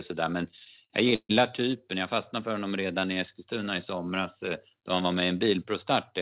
och sådär. Men jag gillar typen, jag fastnade för honom redan i Eskilstuna i somras eh, då han var med i en bilprostart där